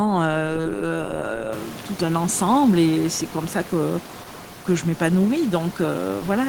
euh, euh, tout un ensemble et c'est comme ça que que je m'épanouis. Donc voilà,